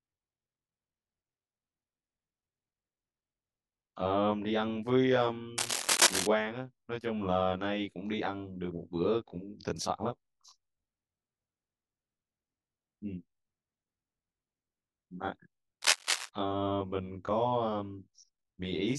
Ờ, đi ăn với um, người quen á. Nói chung là nay cũng đi ăn được một bữa cũng thịnh soạn lắm. Ừ. Mà, ờ, mình có um, mì Ý